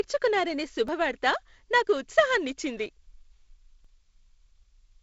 చేర్చుకున్నారనే శుభవార్త నాకు ఉత్సాహానిచ్చింది.